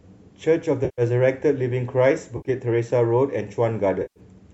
Church of The Resurrected Living Christ Bukit Teresa Road and Chuan Garden